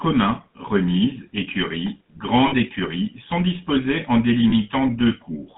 communs, remise, écurie, grande écurie sont disposés en délimitant deux cours.